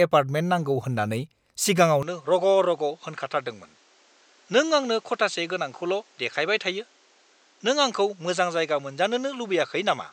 Apartment नांगौ होन्नानै सिगाङावनो रग'-रग' होनाखाथारदोंमोन, नों आंनो खथासे गोनांखौल' देखायबाय थायो; नों आंखौ मोजां जायगा मोनजानोनो लुबैखायाखै नामा!